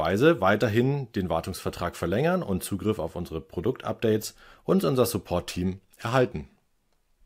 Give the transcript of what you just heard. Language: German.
Weise weiterhin den Wartungsvertrag verlängern und Zugriff auf unsere Produkt-Updates und unser Support-Team erhalten.